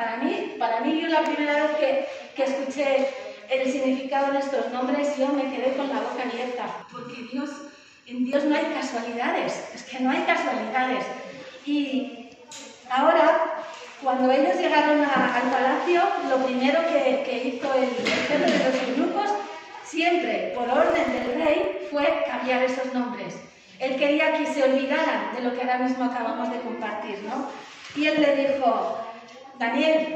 para mí, para mí yo la primera vez que, que escuché el significado de estos nombres, yo me quedé con la boca abierta, porque Dios, en Dios no hay casualidades, es que no hay casualidades. Y ahora, cuando ellos llegaron al palacio, lo primero que, hizo el, jefe de los grupos siempre por orden del rey, fue cambiar esos nombres. Él quería que se olvidaran de lo que ahora mismo acabamos de compartir, ¿no? Y él le dijo,